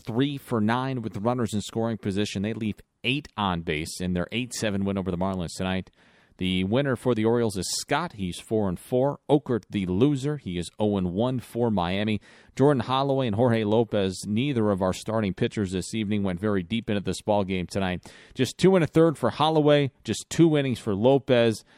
3 for 9 with runners in scoring position. They leave 8 on base in their 8 7 win over the Marlins tonight. The winner for the Orioles is Scott. He's 4 and 4. Okert, the loser, he is 0 and 1 for Miami. Jordan Holloway and Jorge Lopez, neither of our starting pitchers this evening, went very deep into this ball game tonight. Just two and a third for Holloway, just two innings for Lopez.